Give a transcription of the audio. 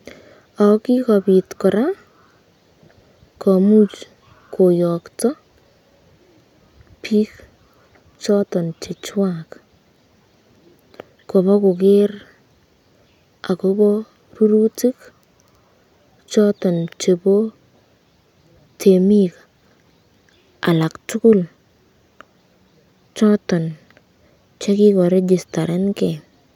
ako kikobit koraa komuch koyakta bik choton chechwak, kobakoger akobo rurutik choton chebo temik alak tukul choton chekiko registarenken